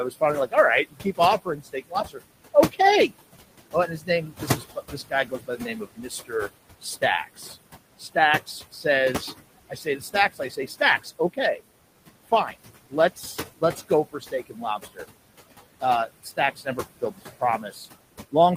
was finally like, "All right, you keep offering steak and lobster, okay." Oh, and his name this is this guy goes by the name of Mister Stacks. Stacks says I say to Stacks, I say, Stacks, okay, fine. Let's let's go for steak and lobster. Uh, Stacks never fulfilled this promise. Long